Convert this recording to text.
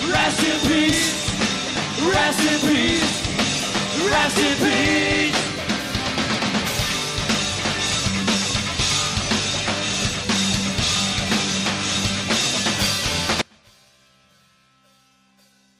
recipe.